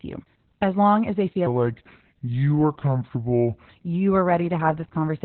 you as long as they feel like you are comfortable, you are ready to have this conversation,